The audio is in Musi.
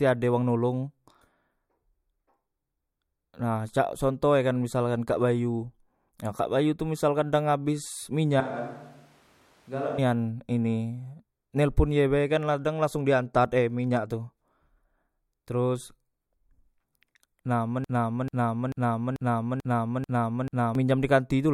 ade wang nolong nah cak contohe kan misal kan kak bayu nah kak bayu tu misalkan dang abes minyakkan galak nian ini nelpon ye be kan kadang langsong diantat e minyak tu teros nah men minjam di kanti